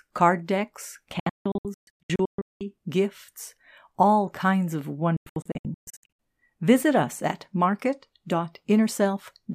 card decks, candles, jewelry, gifts, all kinds of wonderful things. Visit us at market.innerself.com.